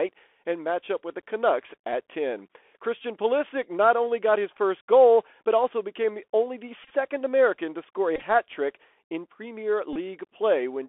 and match up with the Canucks at 10. Christian Pulisic not only got his first goal but also became the only the second American to score a hat trick in Premier League play when